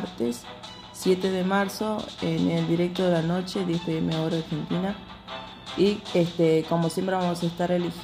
martes 7 de marzo en el directo de la noche, 10 pm este hora argentina. Y este, como siempre vamos a estar